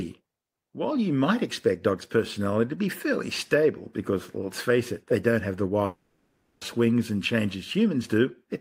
While you might expect dogs' personality to be fairly stable, because let's face it, they don't have the wild swings and changes humans do, their